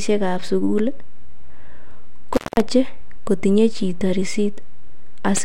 ab sugul koyoche kotie chito risit